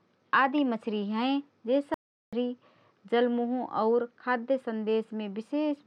आदि मछारी हएँ । जे मछरी जलमोह और खाद्य सन्देशमे विशेष